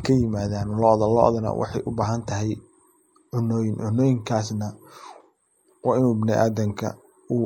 kimadan looda, loodana waxay ubaxantaxay cunoyin, cunoyinkas na, wa inu ibnuadamka uu